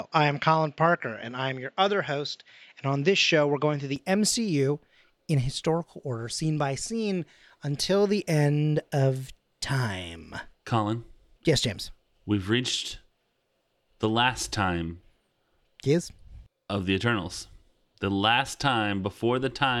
No, I am Colin Parker, and I am your other host. And on this show, we're going through the MCU in historical order, scene by scene, until the end of time. Colin? Yes, James. We've reached the last time. Yes. Of the Eternals. The last time before the time